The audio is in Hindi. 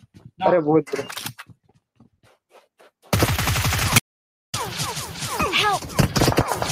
अरे बहुत